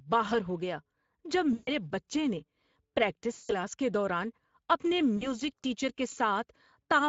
باہر ہو گیا جب میرے بچے نے پریکٹس کلاس کے دوران اپنے میوزک ٹیچر کے ساتھ